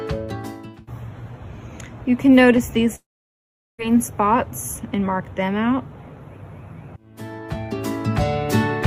You can notice these green spots and mark them out.